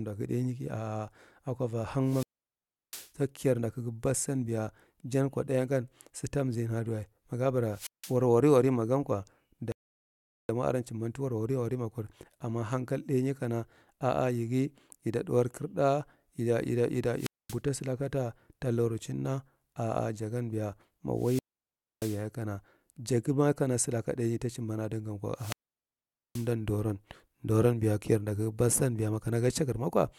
mdaku ɗainyigi, a’a akwava hangma cakiyar mdakugi ɗaigan jankwa ɗaigan satanzini ada duwa maga bara wawani wari masankwa, dayi sadamwa aran cimban ta warwari warima kur. Amma hankal dainyi kana a’a yigi ita ɓuwar kardu idu, idu, mbutasataka tatad loricindu a’a jagan biya mu kana kamanadi sankwa biya, ndoran diya kiyar mdakugi bassan makana makana ga cakarmakwa,